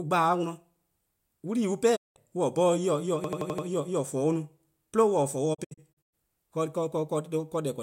on 'peh-a on :se-' 'bhorn en 'ye deh :forbuh' no, 'plo en ne-' deh :forbuh' no, deh :eh :korn-a